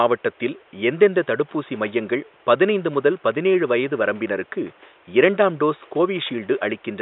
மாவட்டத்தில் எந்தெந்த தடுப்பூசி மையங்கள் பதினைந்து முதல் பதினேழு வயது வரம்பினருக்கு இரண்டாம் டோஸ் கோவிஷீல்டு அளிக்கின்றன?